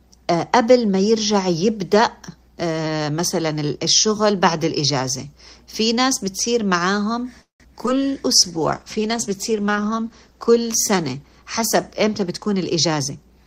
آه، قبل ما يرجع يبدأ آه، مثلا الشغل بعد الإجازة في ناس بتصير معاهم كل أسبوع في ناس بتصير معهم كل سنة حسب إمتى بتكون الإجازة